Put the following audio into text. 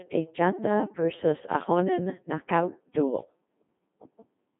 a Janda versus Ahonen knockout duel.